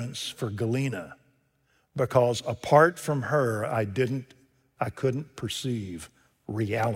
for Galina because apart from her, I didn't, I couldn't perceive reality